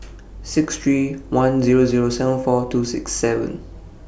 six three one Zero Zero seven four two six seven